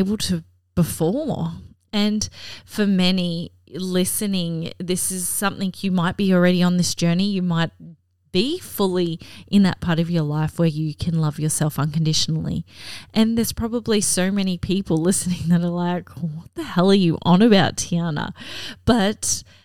able to before. And for many listening, this is something you might be already on this journey. You might be fully in that part of your life where you can love yourself unconditionally. And there's probably so many people listening that are like, what the hell are you on about, Tiana? But,